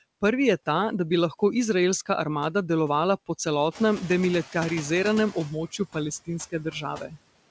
Prvi je ta, da bi lahko izraelska armada delovala po celotnem demilitariziranem območju palestinske države.